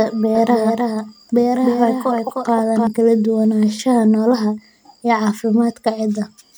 beeraha-beeraha waxay kor u qaadaan kala duwanaanshaha noolaha iyo caafimaadka ciidda.